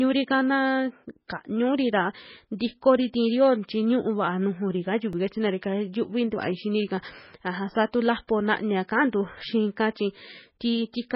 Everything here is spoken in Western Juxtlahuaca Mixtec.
ika naaa kuniun'ri ra tikori ti'iri yoo chi ñuú vaa nujuri'ka yuvi kachina ra ika yuvivai xiniri'ka, aja sa tuu lapo naña kantu xii'ka chi ti tika